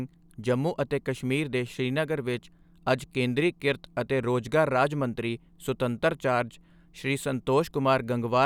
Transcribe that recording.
ਜੰਮੂ ਅਤੇ ਕਸ਼ਮੀਰ ਦੇ ਸ਼੍ਰੀਨਗਰ ਵਿਚ ਅੱਜ ਕੇਂਦਰੀ ਕਿਰਤ ਅਤੇ ਰੋਜ਼ਗਾਰ ਰਾਜ ਮੰਤਰੀ ਸੁਤੰਤਰ ਚਾਰਜ ਸ਼੍ਰੀ ਸੰਤੋਸ਼ ਕੁਮਾਰ ਗੰਗਵਾਰ